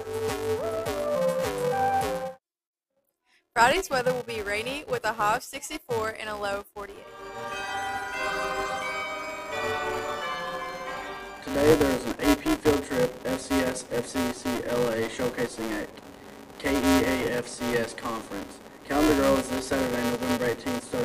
Friday's weather will be rainy with a high of 64 and a low of 48. Today there's an AP field trip FCS FCCLA showcasing at KEAFCS conference. Calendar Girl is this Saturday, November 18th, starting